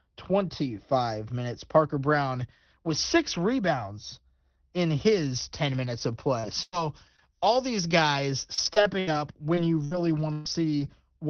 25 minutes. Parker Braun with six rebounds in his 10 minutes of play. So, all these guys stepping up when you really want to see